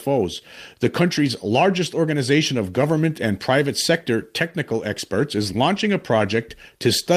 UFOs. The country's largest organization of government and private sector technical experts is launching a project to study